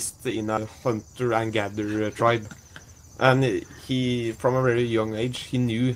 raised in a hunter and gatherer tribe. And he, from a very young age, he knew